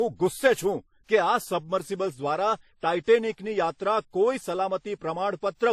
ગુસ્સે છું કે આ સબમર્સિબલ્સ દ્વારા ટાઈટેનિકની યાત્રા કોઈ સલામતી પ્રમાણપત્ર